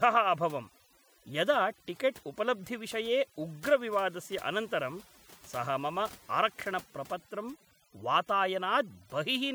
अभवं यदा टिकेट्उपलब्धिविषये उग्रविवादस्य अनन्तरं सः मम आरक्षणप्रपत्रं वातायनात् बहिः